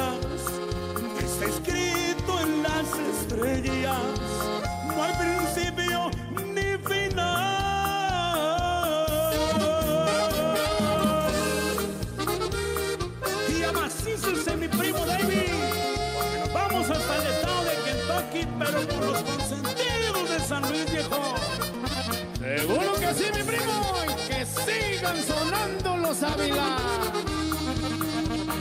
no hay principio ni final. Y amacícese mi primo David, vamos hasta el estado de Kentucky, pero por los consentidos de San Luis Viejo. Seguro que sí, mi primo, y que sigan sonando los ávila